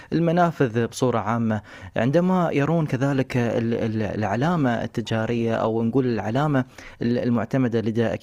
المنافذ بصوره عامه عندما يرون كذلك العلامه التجاريه او نقول العلامه المعتمده لدى